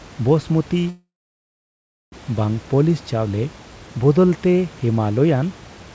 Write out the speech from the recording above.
ᱵᱟᱸᱥᱢᱚᱛᱤ ᱵᱟᱝ ᱯᱟᱹᱞᱤᱥ ᱪᱟᱣᱞᱮ ᱵᱚᱫᱚᱞ ᱛᱮ ᱦᱤᱢᱟᱞᱟᱭᱟᱱ